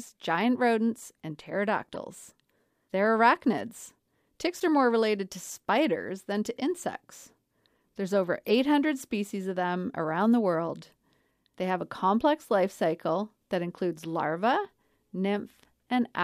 giant rodents, and pterodactyls. They're arachnids. Ticks are more related to spiders than to insects. There's over 800 species of them around the world. They have a complex life cycle that includes larvae, nymph, and